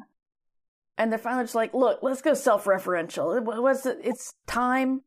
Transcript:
And they're finally just like, look, let's go self referential. It was it's time,